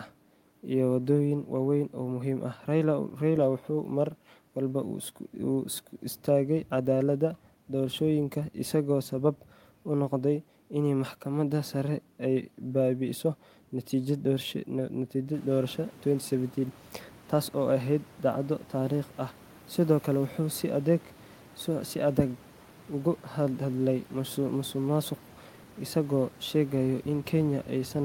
SGR iyo waddooyin waaweyn oo muhiim ah. Raila wuxuu mar walba u istaagay caddaaladda doorashooyinka, isagoo sabab u noqday in Maxkamadda Sare ay baabi'iso natiijada doorashadii 2017 taas oo ahayd dhacdo taariikhi ah. Sidoo kale, wuxuu si adag uga hadlay musuqmaasuqa, isagoo sheegay in Kenya ay sanad